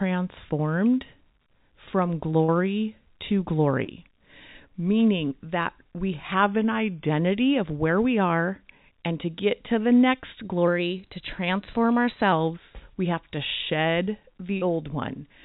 transformed from glory to glory, meaning that we have an identity of where we are. And to get to the next glory, to transform ourselves, we have to shed the old one